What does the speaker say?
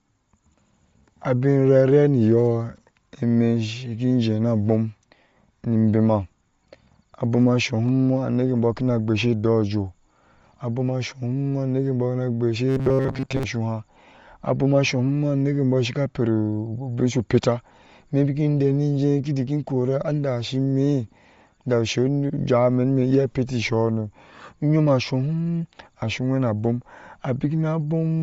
Abiŋ rare niyo eme shinki jɛe na bom ni imbena, abom a shohum anekeboo kina gbeshaadɔɔ aiɔɔ, abom a shahum anekek embɔɔ kina gbesa edɔɔ yo shiki tɛe sho had abom a shohum peta, ime in baki dɛɛ ni mjɛɛ ikin daki in kora da shi mɛɛ da ushe u tewi ime nima iya peti i sohono uyom ashohum ashu jwena abom abikina abom